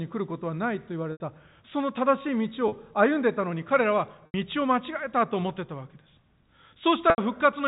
に来ることはないと言われたその正しい道を歩んでたのに彼らは道を間違えたと思ってたわけですそうした復活の